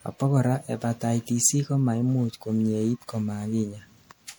abakora, hepatitis C komaimuch komyeit komakinyaa